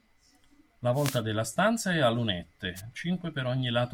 La volta della stanza è a lunette, cinque per ogni lato